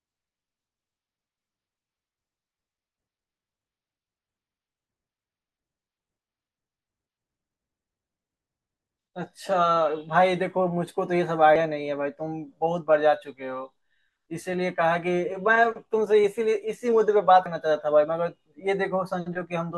अच्छा भाई देखो मुझको तो ये सब आइडिया नहीं है भाई तुम बहुत बढ़ जा चुके हो इसीलिए कहा कि मैं तुमसे इसीलिए इसी मुद्दे पे बात करना चाहता था भाई मगर ये देखो संजो कि हम